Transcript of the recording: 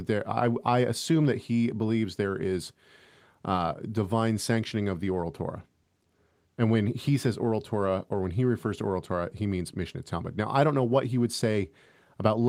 there, I, I assume that he believes there is uh, divine sanctioning of the oral Torah. And when he says oral Torah, or when he refers to oral Torah, he means Mishnah Talmud. Now, I don't know what he would say about